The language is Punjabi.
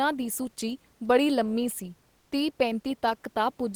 ਦੀ ਸੂਚੀ ਬੜੀ ਲੰਮੀ ਸੀ - ਤੀਹ-ਪੇਂਤੀ ਤੱਕ ਜਾ